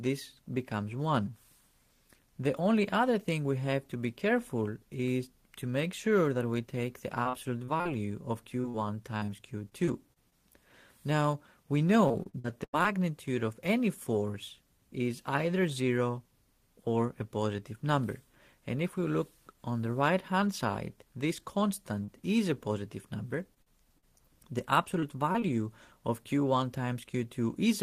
this becomes 1. The only other thing we have to be careful is to make sure that we take the absolute value of q1 times q2. Now, we know that the magnitude of any force is either 0 or a positive number. And if we look on the right hand side, this constant is a positive number, the absolute value of q1 times q2 is